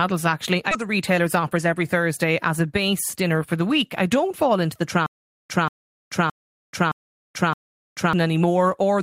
adults actually. I of the retailers' offers every Thursday as a base dinner for the week. I don't fall into the trap anymore, or